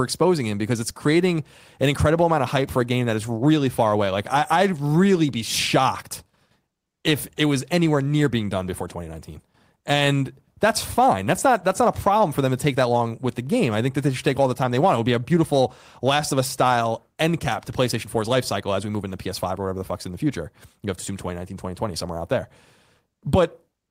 overexposing him because it's creating an incredible amount of hype for a game that is really far away. Like, I, I'd really be shocked if it was anywhere near being done before 2019. And that's fine. That's not that's not a problem for them to take that long with the game. I think that they should take all the time they want. It would be a beautiful Last of Us style end cap to PlayStation 4's life cycle as we move into PS5 or whatever the fuck's in the future. You have to assume 2019, 2020, somewhere out there. But